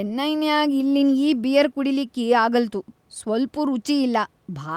ಚೆನ್ನೈನ್ಯಾಗ್ ಇಲ್ಲಿನ್‌ ಈ ಬಿಯರ್ ಕುಡಿಲಿಕ್ಕೇ ಆಗಲ್ತು ಸ್ವಲ್ಪೂ ರುಚಿ ಇಲ್ಲಾ ಭಾಳ